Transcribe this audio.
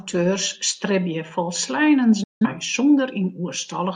auteurs stribje folsleinens nei sûnder yn oerstallige